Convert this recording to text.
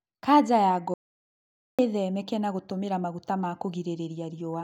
Kaja ya ngothi noĩthemeke na gũtũmĩra maguta ma kũgirĩrĩrĩa riũa